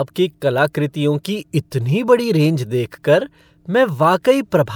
आपकी कलाकृतियों की इतनी बड़ी रेंज देखकर, मैं वाकई